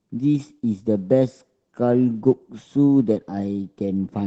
this is the best Kalguksu that I can